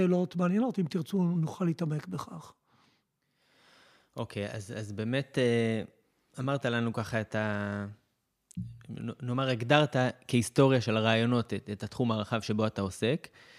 שאלות מעניינות, אם תרצו נוכל להתעמק בכך. אוקיי, okay, אז, אז באמת אה, אמרת לנו ככה את ה... נאמר, הגדרת כהיסטוריה של הרעיונות את, את התחום הרחב שבו אתה עוסק.